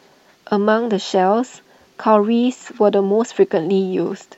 among the shells cowries were the most frequently used